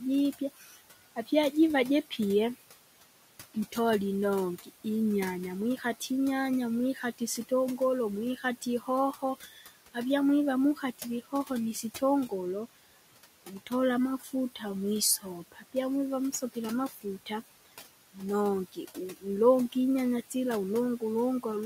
jiipya, apyajiva jipie, mtore inongi, inyanya mwikati inyanya, wikati isitunguru mwikati ihoho, avia mwiva mukatile ihoho nisitunguru. Mtora amafuta mwisopa apia mwiva musopile amafuta, mnongi u- u- ulongi inyanya sila ulunga ulunga